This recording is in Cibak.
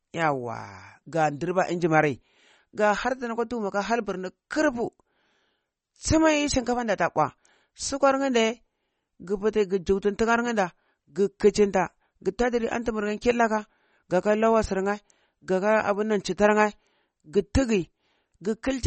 yauwa gan dirba unjimari ga harta ka tuhum ka halburni krupu tsumni shinkanda ta bua, sukwarndaye, gi viti gijiktu ntakarnda gi kichimta gi tadri antum ni kidlaka gika lawasirnye gaka abinnan chittarnye gi tiyyi gi